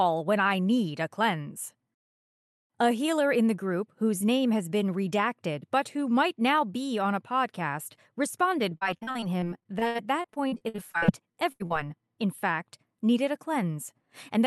when I need a cleanse. A healer in the group, whose name has been redacted but who might now be on a podcast, responded by telling him that at that point in the fight, everyone, in fact, needed a cleanse, and